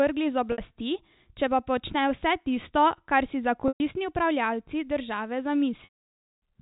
vrgli z oblasti, če pa počne vse tisto, kar si zakulisni upravljavci države zamislijo?